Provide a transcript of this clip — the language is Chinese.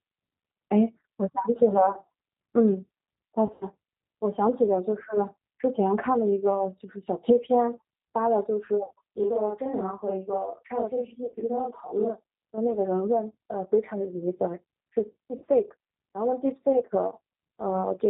哎，我想起了，嗯，抱歉，我想起的就是之前看的一个就是小切片，发的就是一个真人和一个 ChatGPT 之间的讨论，就是那个人问，呃，不是 ChatGPT，sorry，是 DeepSeek，然后问 DeepSeek，呃，这